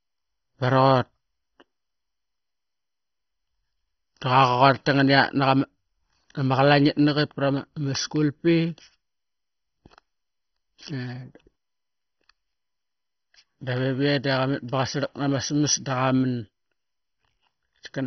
Baraqaut da qa quarl tanganiayatnak ama qalaing itnak prama school fee. Daveviyi de qanmit baqa sarlaknurasmas da qa man qan